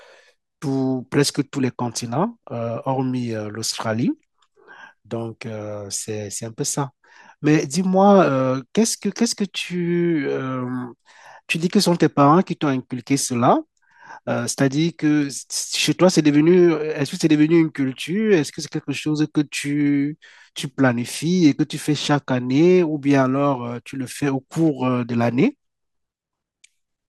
tout, presque tous les continents, euh, hormis euh, l'Australie. Donc, euh, c'est, c'est un peu ça. Mais dis-moi, euh, qu'est-ce que, qu'est-ce que tu, euh, tu dis que sont tes parents qui t'ont inculqué cela? Euh, c'est-à-dire que c- chez toi, c'est devenu, euh, est-ce que c'est devenu une culture? Est-ce que c'est quelque chose que tu, tu planifies et que tu fais chaque année ou bien alors euh, tu le fais au cours euh, de l'année?